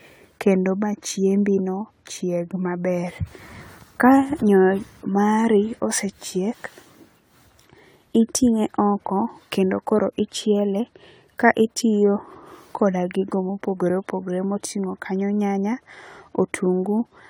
kendo ma chiembi no chieg maber. Ka nyoyo mari osechiek, iting'e oko kendo koro ichiele ka itiyo koda gigo mopogore opogore moting'o kanyo nyanya, otungu,